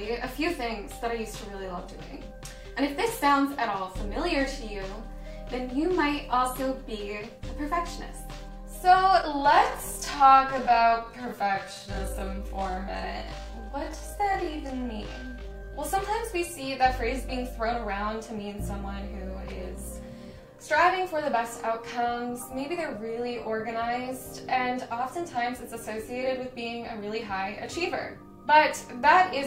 a few things that I used to really love doing. And if this sounds at all familiar to you, then you might also be a perfectionist. So let's talk about perfectionism for a minute. What does that even mean? Well, sometimes we see that phrase being thrown around to mean someone who is striving for the best outcomes. Maybe they're really organized, and oftentimes it's associated with being a really high achiever. But that